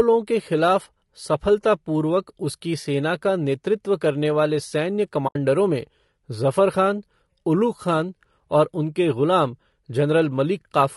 के खिलाफ़ सफलतापूर्वक उसकी सेना का नेतृत्व करने वाले सैन्य कमांडरों में ज़फ़र खान, उलुग खान और उनके गुलाम जनरल मलिक काफ़ूर